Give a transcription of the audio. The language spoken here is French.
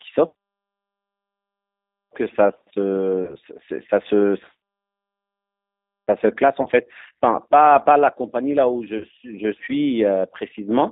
qui s'offrent, que ça se, ça, ça se, ça se classe en fait. Enfin, pas, pas la compagnie là où je, suis- je suis euh, précisément,